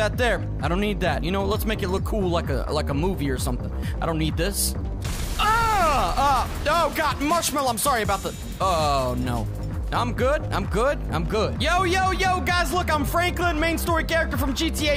that there. I don't need that. You know, let's make it look cool like a like a movie or something. I don't need this. Uh, uh, oh god, marshmello, I'm sorry about the, oh no. I'm good, I'm good, I'm good. Yo, yo, yo, guys, look, I'm Franklin, main story character from GTA